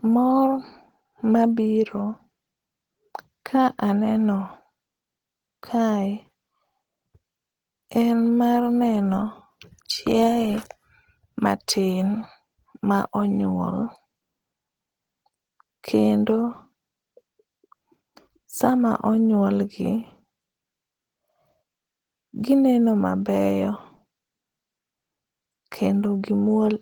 Mor mabiro ka aneno kae en mar neno chiae matin maonyuol kendo sama onyuolgi gineno mabeyo kendo gi muol